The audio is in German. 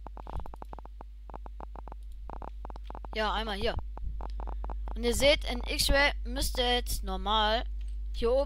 Ja, einmal hier. Und ihr seht, in X-Ray müsste jetzt normal hier